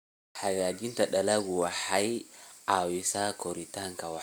Hagaajinta dalaggu waxay caawisaa kordhinta wax